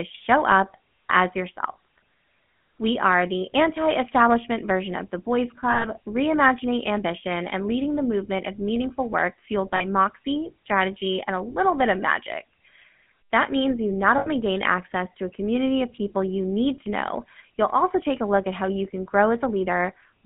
is show up as yourself. We are the anti establishment version of the Boys Club, reimagining ambition and leading the movement of meaningful work fueled by moxie, strategy, and a little bit of magic. That means you not gain access to a community of people you need to know, you'll also take a look at how you can grow as a leader